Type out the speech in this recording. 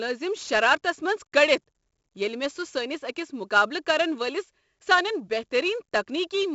ملٲزم شرارتس منز کٔڑتھ ییٚلہ مےٚ سہُ سٲنس أکس مقابلہٕ کرن وٲلس سانین بہترین تکنیکی